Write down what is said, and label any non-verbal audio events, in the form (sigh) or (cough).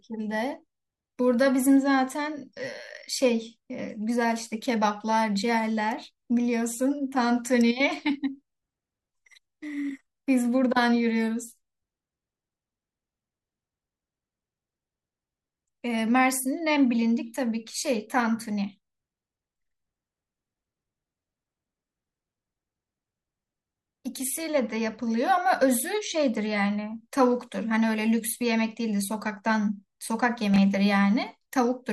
şekilde. Burada bizim zaten e, şey e, güzel işte kebaplar, ciğerler biliyorsun tantuni. (laughs) Biz buradan yürüyoruz. E, Mersin'in en bilindik tabii ki şey tantuni. İkisiyle de yapılıyor ama özü şeydir yani tavuktur. Hani öyle lüks bir yemek değildir. Sokaktan sokak yemeğidir yani. Tavuktur